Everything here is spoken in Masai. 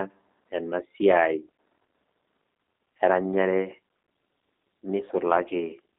enasiai eranyare nisulaki